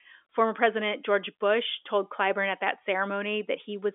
Former President George Bush told Clyburn at that ceremony that he was